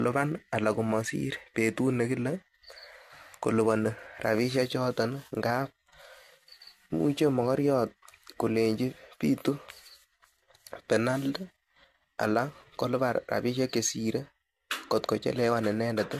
kolipan ana komsir betuut nekile koliponi rabishek choton ngab imuche mokoriot kolenchi bitu penalty anan kolipan chesire kotko chelewan inendet